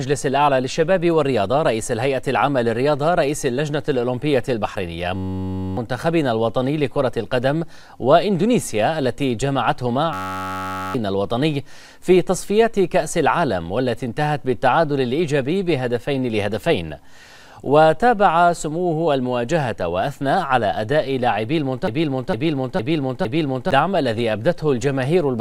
المجلس الأعلى للشباب والرياضة رئيس الهيئة العامة للرياضة رئيس اللجنة الأولمبية البحرينية منتخبنا الوطني لكرة القدم وإندونيسيا التي جمعتهما البحرين الوطني في تصفيات كأس العالم والتي انتهت بالتعادل الإيجابي بهدفين لهدفين وتابع سموه المواجهة وأثنى على أداء لاعبي المنتخب بالدعم الذي أبدته الجماهير